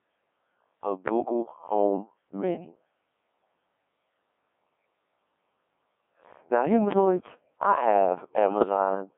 a Google Home Mini. Now, humanoids, I have Amazon